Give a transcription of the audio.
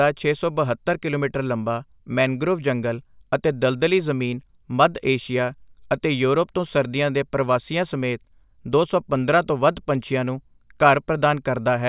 ਦਾ ਛੇ ਸੌ ਬਹੱਤਰ ਕਿਲੋਮੀਟਰ ਲੰਬਾ ਮੈਂਗਰੋਵ ਜੰਗਲ ਅਤੇ ਦਲਦਲੀ ਜ਼ਮੀਨ ਮੱਧ ਏਸ਼ੀਆ ਅਤੇ ਯੂਰਪ ਤੋਂ ਸਰਦੀਆਂ ਦੇ ਪ੍ਰਵਾਸੀਆਂ ਸਮੇਤ ਦੋ ਸੌ ਪੰਦਰਾਂ ਤੋਂ ਵੱਧ ਪੰਛੀਆਂ ਨੂੰ ਘਰ ਪ੍ਰਦਾਨ ਕਰਦਾ ਹੈ।